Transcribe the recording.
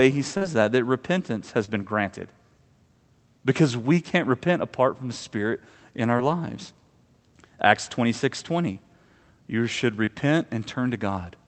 he says that, that repentance has been granted. Because we can't repent apart from the Spirit in our lives. Acts 26 20. You should repent and turn to God.